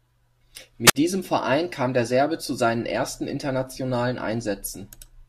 Mit diesem Verein kam der Serbe zu seinen ersten internationalen Einsätzen.